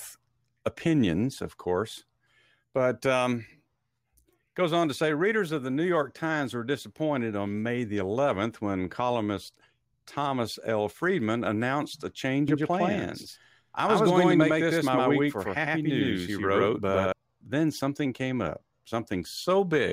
opinions, of course. But um, goes on to say readers of the New York Times were disappointed on May the 11th when columnist Thomas L. Friedman announced a change of plans. I was going to make this my week for happy news, he wrote, but then something came up, something so big